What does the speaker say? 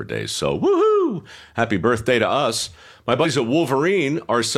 Day. So, woohoo! Happy birthday to us. My buddies at Wolverine are